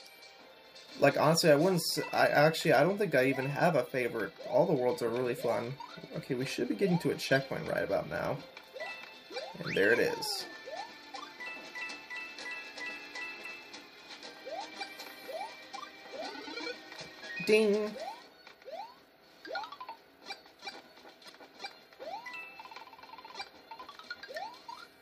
Like, honestly, I wouldn't... I Actually, I don't think I even have a favorite. All the worlds are really fun. Okay, we should be getting to a checkpoint right about now. And there it is. Ding.